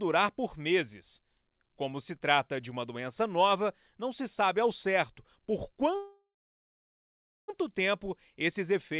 durar por meses. Como se trata de uma doença nova, não se sabe ao certo por quanto tempo esses